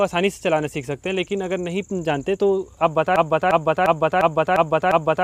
आसानी से चलाना सीख सकते हैं लेकिन अगर नहीं जानते तो आप बता